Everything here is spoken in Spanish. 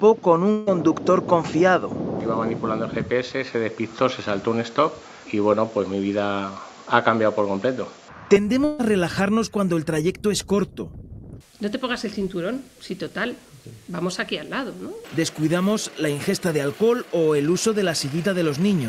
con un conductor confiado. Iba manipulando el GPS, se despistó, se saltó un stop y bueno, pues mi vida ha cambiado por completo. Tendemos a relajarnos cuando el trayecto es corto, no te pongas el cinturón, si total, vamos aquí al lado, ¿no? Descuidamos la ingesta de alcohol o el uso de la sillita de los niños.